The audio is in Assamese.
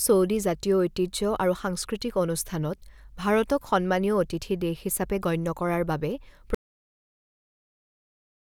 ছৌডি জাতীয় ঐতিহ্য আৰু সাংস্কৃতিক অনুষ্ঠানত ভাৰতক সন্মানীয় অতিথি দেশ হিচাপে গণ্য কৰাৰ বাবে